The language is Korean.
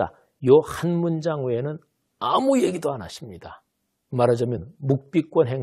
요 한 문장 외에는 아무 얘기도 안 하십니다. 말하자면 묵비권